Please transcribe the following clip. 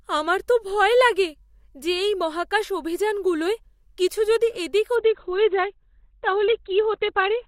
আমার তো ভয় লাগে যে এই মহাকাশ অভিযানগুলোয় কিছু যদি এদিক ওদিক হয়ে যায়ে তাহলে কী হতে পারে!